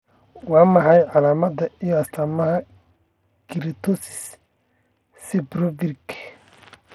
Waa maxay calaamadaha iyo astaamaha keratosis, seborrheic?